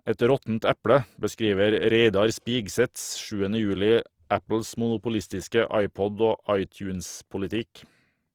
"Et råttent eple" beskriver Reidar Spigseth 7. juli Apples monopolistiske iPod- og iTunes-politikk.